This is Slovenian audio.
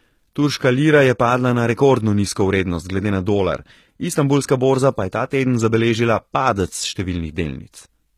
Turška lira je padla na rekordno nizko vrednost glede na dolar, istanbulska borza pa je ta teden zabeležila padec številnih delnic.